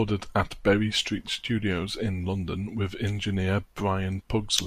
at Berry Street studios in London with engineer Brian Pugsley.